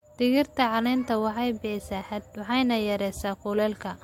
Dhirta caleenta waxay bixisaa hadh waxayna yareysaa kuleylka.